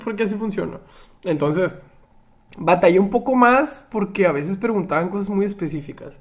por qué así funciona. Entonces, batallé un poco más porque a veces preguntaban cosas muy específicas.